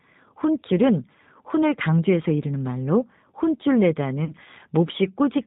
혼줄은 혼을 강조해서 이르는 말로 혼쭐 내다는 몹시